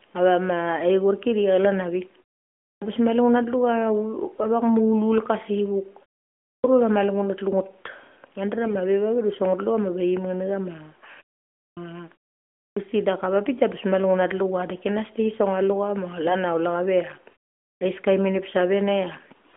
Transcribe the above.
vama ichurki da chlan na vik. bes mali nguna tlu cha avak ma uluk sei vuk aurot mali nguna tlu nget. Ngia drem ve vat de chusek ngetlu chama vachei ngeno chama vusichi da va pik bes mali nguna tiu cha da kinas ta ithik da ngua lu cha ma chlan aiska imenep seimei ia